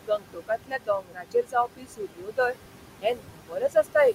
गंगटोकांतल्या दोंगरांचेर जावपी सुर्योदय हें नवलच आसता एक.